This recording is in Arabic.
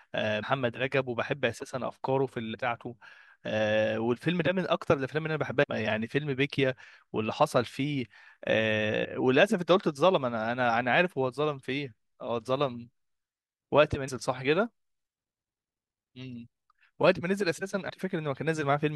آه، محمد رجب وبحب اساسا افكاره في الافلام بتاعته آه، والفيلم ده من اكتر الافلام اللي انا بحبها يعني فيلم بيكيا واللي حصل فيه آه، وللاسف انت قلت اتظلم انا انا انا عارف هو اتظلم في ايه هو اتظلم وقت ما نزل صح كده وقت ما نزل اساسا انا فاكر انه كان نازل معاه فيلم